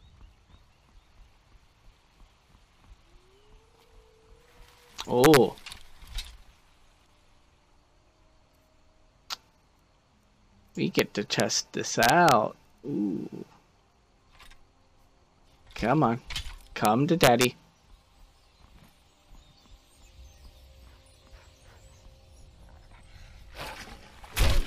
Oh. We get to test this out. Ooh. Come on. Come to daddy.